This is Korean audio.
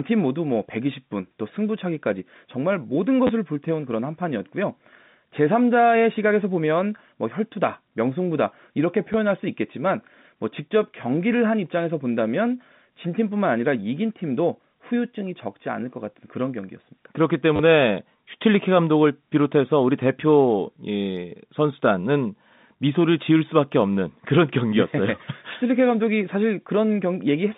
양팀 모두 뭐 120분 또 승부차기까지 정말 모든 것을 불태운 그런 한판이었고요. 제3자의 시각에서 보면 뭐 혈투다, 명승부다 이렇게 표현할 수 있겠지만 뭐 직접 경기를 한 입장에서 본다면 진 팀뿐만 아니라 이긴 팀도 후유증이 적지 않을 것 같은 그런 경기였습니다. 그렇기 때문에 슈틸리케 감독을 비롯해서 우리 대표 예, 선수단은 미소를 지을 수밖에 없는 그런 네. 경기였어요. 네. 슈틸리케 감독이 사실 그런 경,